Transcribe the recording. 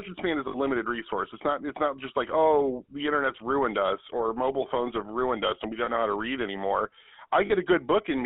span is a limited resource. It's not it's not just like oh the internet's ruined us or mobile phones have ruined us and we don't know how to read anymore. I get a good book in